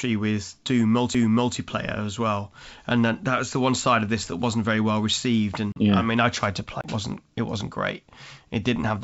with Doom multiplayer as well, and that, that was the one side of this that wasn't very well received. And yeah. I mean, I tried to play it wasn't it wasn't great. It didn't have